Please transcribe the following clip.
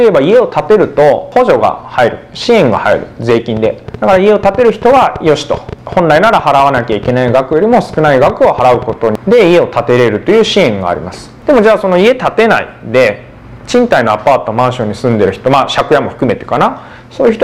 り言えば家を建てると補助が入る支援が入る税金でだから家を建てる人はよしと本来なら払わなきゃいけない額よりも少ない額を払うことで家を建てれるという支援がありますでもじゃあその家建てないで賃貸のアパートマンションに住んでる人まあ借家も含めてかなそういう人